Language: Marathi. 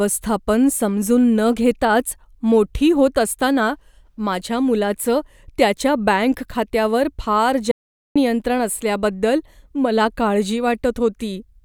व्यवस्थापन समजून न घेताच मोठी होत असताना माझ्या मुलाचं त्याच्या बँक खात्यावर फार नियंत्रण असल्याबद्दल मला काळजी वाटत होती.